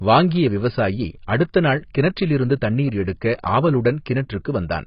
வாங்கிய விவசாயி அடுத்த நாள் கிணற்றிலிருந்து தண்ணீர் எடுக்க ஆவலுடன் கிணற்றுக்கு வந்தான்.